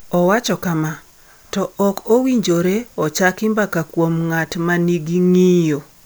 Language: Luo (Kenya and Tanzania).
Owacho kama: “To ok owinjore ochaki mbaka kuom ng’at ma nigi ng’iyo.”